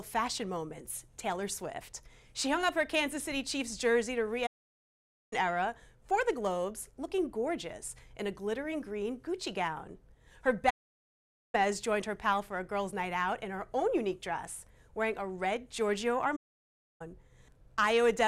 fashion moments, Taylor Swift. She hung up her Kansas City Chiefs jersey to re-enter era for the Globes, looking gorgeous in a glittering green Gucci gown. Her bestie Gomez joined her pal for a girls' night out in her own unique dress, wearing a red Giorgio Armani gown. Ayo